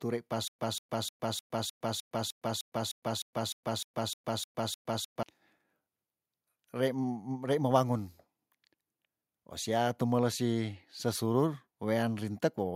turi pasururen reim- reime wangun oh sia temeles si sesurur wean rintek